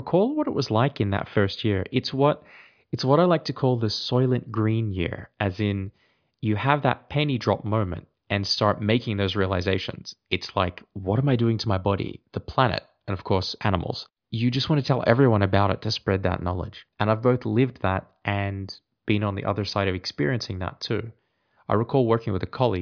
recall what it was like in that first year. It's what it's what I like to call the soylent green year, as in you have that penny drop moment and start making those realizations. It's like, what am I doing to my body, the planet, and of course, animals? You just want to tell everyone about it to spread that knowledge. And I've both lived that and been on the other side of experiencing that too. I recall working with a colleague